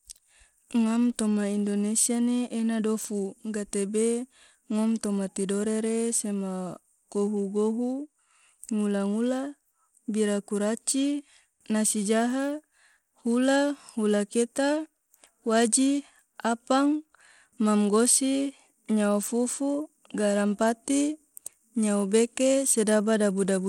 ngam toma indonesia ne ena dofu, gatebe ngom toma tidore re sema gohu gohu, ngula-ngula, bira kuraci, nasi jaha, hula, hula keta, waji, apang, mam gosi, nyao fufu, garam pati, nyao beke, sedaba dabu-dabu